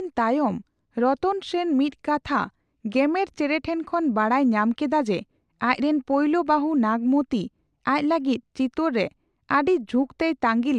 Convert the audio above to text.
ᱫᱤᱱ ᱛᱟᱭᱚᱢ, ᱨᱚᱛᱚᱱ ᱥᱮᱱ ᱢᱤᱫ ᱠᱟᱛᱷᱟ ᱜᱮᱢᱮᱨ ᱪᱮᱸᱲᱮ ᱴᱷᱮᱱ ᱠᱷᱚᱱ ᱵᱟᱰᱟᱭ ᱧᱟᱢ ᱠᱮᱫᱟ ᱡᱮ, ᱟᱡᱨᱮᱱ ᱯᱚᱭᱞᱳ ᱵᱟᱹᱦᱩ ᱱᱟᱜᱢᱚᱛᱤ ᱟᱡ ᱞᱟᱹᱜᱤᱛ ᱪᱤᱛᱳᱨ ᱨᱮ ᱟᱹᱰᱤ ᱡᱷᱩᱠᱛᱮᱭ ᱛᱟᱱᱜᱤ